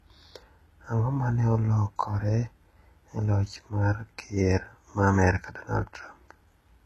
Ang`o ma ne olokore e loch mar ker ma Amerka Donald Trump?